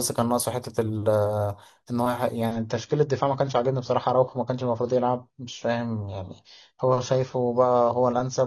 بس كان ناقصه حته ال آه، ان هو يح- يعني تشكيل الدفاع ما كانش عاجبني بصراحه راوخو ما كانش المفروض يلعب مش فاهم يعني هو شايفه بقى هو الانسب